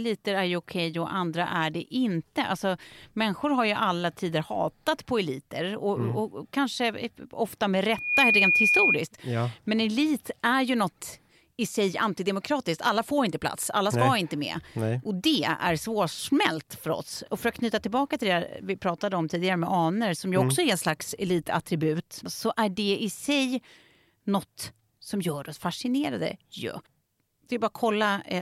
eliter är ju okej och andra är det inte. Alltså, människor har ju alla tider hatat på eliter och, mm. och kanske ofta med rätta rent historiskt. Ja. Men elit är ju något i sig antidemokratiskt. Alla får inte plats, alla ska Nej. inte med. Nej. Och det är svårsmält för oss. Och för att knyta tillbaka till det vi pratade om tidigare med aner, som ju mm. också är en slags elitattribut, så är det i sig något som gör oss fascinerade. Ja det är bara att kolla eh,